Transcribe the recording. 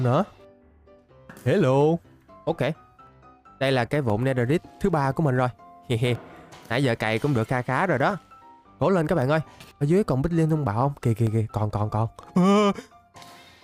nữa Hello Ok Đây là cái vụn netherite thứ ba của mình rồi Nãy giờ cày cũng được kha khá rồi đó Cố lên các bạn ơi Ở dưới còn bích liên thông bạo không Kìa kìa kìa, còn còn còn ờ,